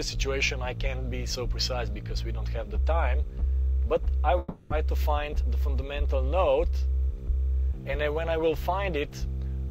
this situation, I can't be so precise because we don't have the time but I try to find the fundamental note and then when I will find it